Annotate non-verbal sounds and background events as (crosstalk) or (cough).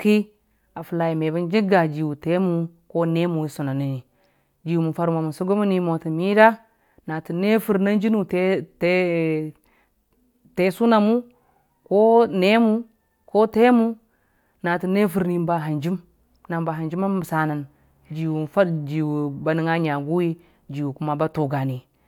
ki me bən jəgga ji nemu na Temu sunənni jimən fare mo mən sʊgəməni mo tə mida na tə ne fʊrnan jənu nne te te Tesʊni mu ko nemu a jənu (unintelligible) nemu (unintelligible) lemu na tə nga tə ne fʊrni ba hənjim na ba hanjim a məsa nən jin fa mən fari ji wʊ (unintelligible) ba nəngnga ngaguwi ji wʊ kʊma ba tʊgani